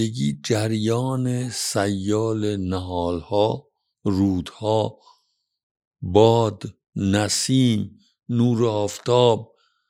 زندگی جریان سیال نهالها رودها باد نسیم نور آفتاب